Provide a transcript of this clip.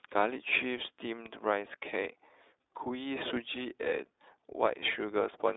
Garlic Chives Steamed Rice Cake Kuih Suji and White Sugar Sponge